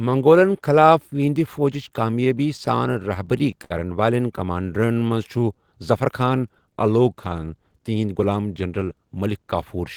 منگولن خلاف یہنٛدِ فوجٕچ کامیٲبی سان رہبری کرن والٮ۪ن کمانڈرن منٛز چھُ ظفر خان، الوغ خان تہٕ یِہنٛدِ غلام جنرل ملک کافور